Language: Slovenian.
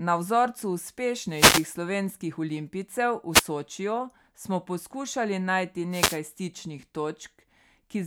Na vzorcu uspešnejših slovenskih olimpijcev v Sočiju smo poskušali najti nekaj stičnih točk, ki